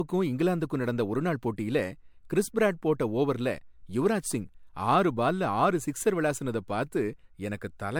இங்கிலாந்துக்கும் நடந்த ஒருநாள் போட்டியில கிறிஸ் பிராட் போட்ட ஓவர்ல யுவராஜ் சிங் ஆறு பால்ல ஆறு சிக்ஸர் விளாசுனத பார்த்து எனக்கு தல